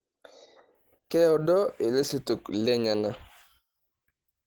Keado ilosotok lenyenak.